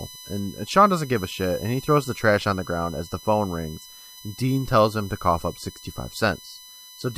and, Sean doesn't give a shit, and he throws the trash on the ground as the phone rings, and Dean tells him to cough up 65 cents. So